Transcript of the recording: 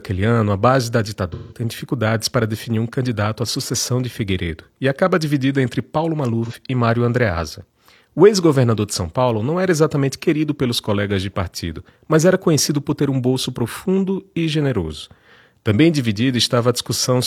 daquele ano, a base da ditadura tem dificuldades para definir um candidato à sucessão de Figueiredo e acaba dividida entre Paulo Maluf e Mário Andreasa. O ex-governador de São Paulo não era exatamente querido pelos colegas de partido, mas era conhecido por ter um bolso profundo e generoso. Também dividida estava a discussão